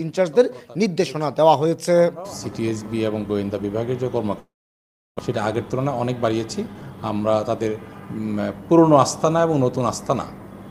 ইনচার্জদের নির্দেশনা দেওয়া হয়েছে সিটিএসবি এবং গোয়েন্দা বিভাগের যে কর্মকাণ্ড সেটা আগের তুলনায় অনেক বাড়িয়েছি আমরা তাদের পুরনো আস্তানা এবং নতুন আস্তানা